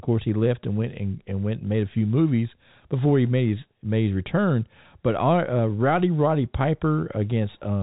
course he left and went and, and went and made a few movies before he made his made his return. But uh, uh Rowdy Roddy Piper against um,